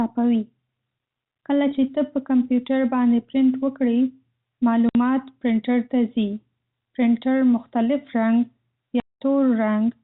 چاپوي. کله چې ته په کمپیوټر باندې پرنټ وکړې، معلومات پرنټر ته ځي. پرنټر مختلف رنګ تور رنګ